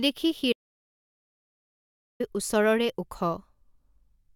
সেইদেখি সি ওচৰৰে ওখ